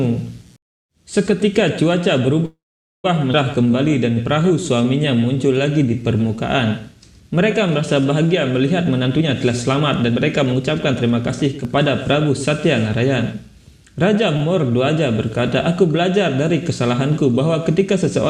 Seketika cuaca berubah menjadi cerah kembali dan perahu suaminya muncul lagi di permukaan. Mereka merasa bahagia melihat menantunya telah selamat dan mereka mengucapkan terima kasih kepada Prabu Satya Narayan. Raja aja berkata, Aku belajar dari kesalahanku bahwa ketika seseorang